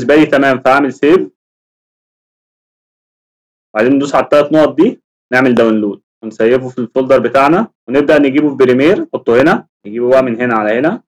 لي تمام فاعمل سيف بعدين ندوس على الثلاث نقط دي نعمل داونلود ونسيبه في الفولدر بتاعنا ونبدا نجيبه في بريمير نحطه هنا نجيبه بقى من هنا على هنا